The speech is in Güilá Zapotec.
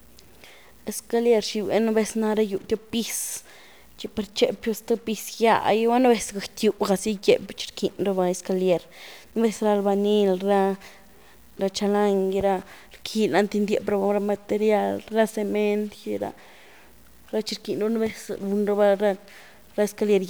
Escaler rxiwni nu’ vez na ra gyú tiop piz, txi par txepyu zty piz gýa, gulá nu’ vez guëquy-gyú ga zy gyepiu txi rquëin raba escaler, nu’ vez ra albañil ra-ra chalan gy ra rquëiny lani te gindiep raba material, ra cement gy ra, ra txi rquëin raba, nu’ vez run raba ra-ra escaler